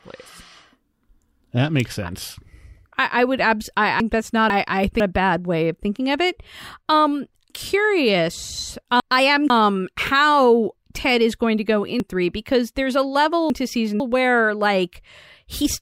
place. That makes sense. I, I would abs- I, I, I think that's not a bad way of thinking of it. Um, I am curious um, how Ted is going to go into season three because there's a level where like he